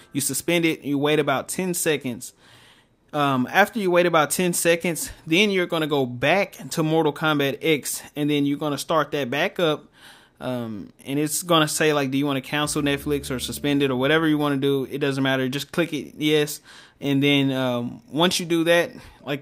You suspend it. You wait about 10 seconds. Um, after you wait about 10 seconds, then you're going to go back to Mortal Kombat X, and then you're going to start that back up. Um, and it's gonna say like, do you want to cancel Netflix or suspend it or whatever you want to do? It doesn't matter. Just click it yes, and then um, once you do that, like